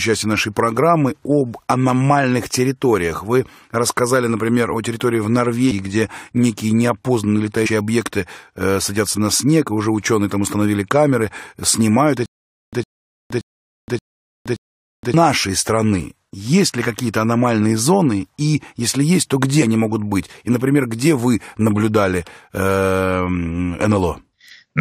части нашей программы, об аномальных территориях. Вы рассказали, например, о территории в Норвегии, где некие неопознанные летающие объекты э, садятся на снег, и уже ученые там установили камеры, снимают эти нашей страны есть ли какие-то аномальные зоны, и если есть, то где они могут быть? И, например, где вы наблюдали э, НЛО?